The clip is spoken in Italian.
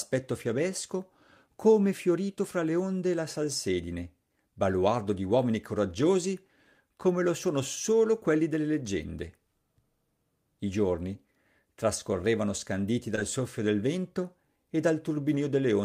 dall'aspetto fiabesco come fiorito fra le onde e la salsedine, baluardo di uomini coraggiosi come lo sono solo quelli delle leggende. I giorni trascorrevano scanditi dal soffio del vento e dal turbinio delle